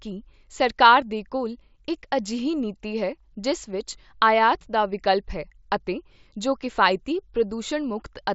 ਕਿ ਸਰਕਾਰ ਦੇ ਕੋਲ ਇੱਕ ਅਜਿਹੀ ਨੀਤੀ ਹੈ, ਜਿਸ ਵਿੱਚ ਆਯਾਤ ਦਾ ਵਿਕਲਪ ਹੈ ਅਤੇ ਜੋ ਕਿਫ਼ਾਇਤੀ, ਪ੍ਰਦੂਸ਼ਣ ਮੁਕਤ